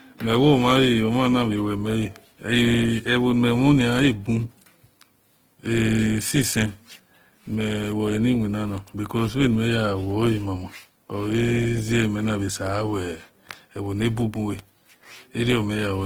Mewomaya ominava wemeya ehonimerona abu asisa me woaniwena because abi meya woamama oaze menaseawe vonabubua iriameya we